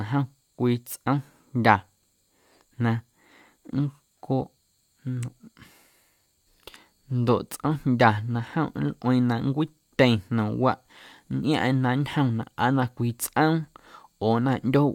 jom cwii tsꞌoomjndya na nncoꞌ noꞌ ndoꞌ tsꞌoomjndya na jom nlꞌueeⁿ na nncwityeⁿ jnomwaꞌ nntꞌiaⁿꞌaⁿ aa na ñjomnaꞌ aa na cwii tsꞌoom oo aa na ꞌdyoowꞌaa